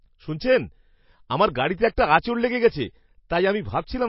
শুনছেন, আমার গাড়িতে একটা আঁচড় লেগে গেছে, তাই আমি ভাবছিলাম